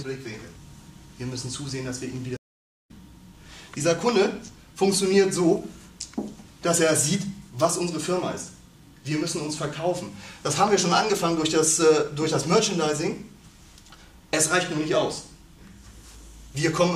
Blickwinkel. Wir müssen zusehen, dass wir ihn wieder Dieser Kunde funktioniert so, dass er sieht, was unsere Firma ist. Wir müssen uns verkaufen. Das haben wir schon angefangen durch das, äh, durch das Merchandising. Es reicht nur nicht aus. Wir kommen